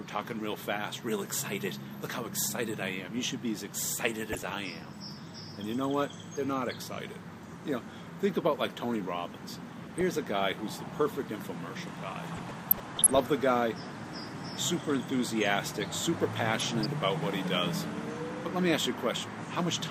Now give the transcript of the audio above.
talking real fast, real excited. Look how excited I am. You should be as excited as I am. And you know what? They're not excited. You know, think about like Tony Robbins. Here's a guy who's the perfect infomercial guy. Love the guy, super enthusiastic, super passionate about what he does. But let me ask you a question. How much